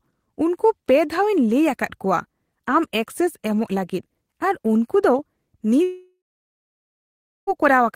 ᱩᱝᱠᱩ ᱓ ᱫᱷᱟᱣᱤᱧ ᱞᱟᱹᱭ ᱟᱠᱟᱫ ᱠᱚᱣᱟ ᱟᱢ ᱮᱠᱥᱮᱥ ᱮᱢᱚᱜ ᱞᱟᱹᱜᱤᱫ ᱟᱨ ᱩᱝᱠᱩ ᱫᱚ ᱱᱤᱛ ᱠᱚᱨᱟᱣ